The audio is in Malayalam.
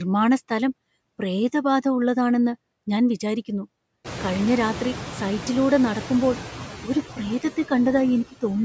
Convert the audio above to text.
നിർമ്മാണ സ്ഥലം പ്രേതബാധ ഉള്ളതാണെന്ന് ഞാൻ വിചാരിക്കുന്നു. കഴിഞ്ഞ രാത്രി സൈറ്റിലൂടെ നടക്കുമ്പോൾ ഒരു പ്രേതത്തെ കണ്ടതായി എനിക്ക് തോന്നി